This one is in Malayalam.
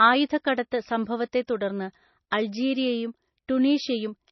ആയുധക്കടത്ത് സംഭവത്തെത്തുടർന്ന് അൾജീരിയയും ടുണീഷ്യയും